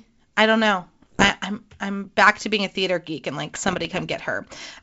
I don't know. I, I'm I'm back to being a theater geek and like somebody come get her.